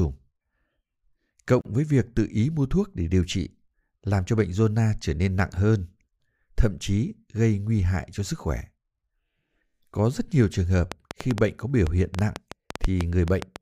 trùng. Cộng với việc tự ý mua thuốc để điều trị, làm cho bệnh zona trở nên nặng hơn, thậm chí gây nguy hại cho sức khỏe. Có rất nhiều trường hợp khi bệnh có biểu hiện nặng thì người bệnh